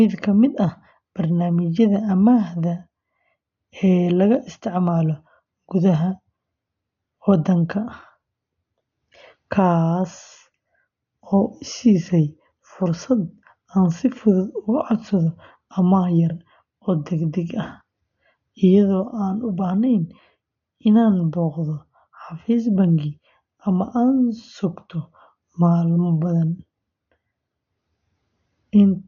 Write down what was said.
mid ka mid ah barnaamijyada amaahda ee laga isticmaalo gudaha wadanka, kaas oo i siiyay fursad aan si fudud uga codsado amaah yar oo degdeg ah, iyadoo aanan u baahnayn inaan booqdo xafiis bangi ama aan sugto maalmo badan. Inta